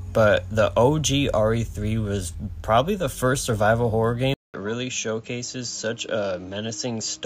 but the OG RE3 was probably the first survival horror game that really showcases such a menacing